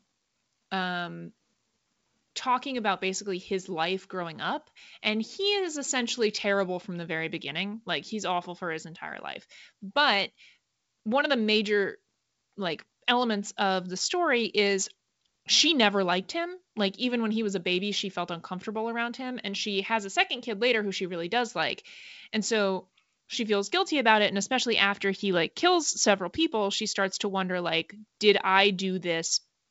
um talking about basically his life growing up and he is essentially terrible from the very beginning like he's awful for his entire life but one of the major like elements of the story is she never liked him. Like even when he was a baby, she felt uncomfortable around him and she has a second kid later who she really does like. And so she feels guilty about it and especially after he like kills several people, she starts to wonder like did I do this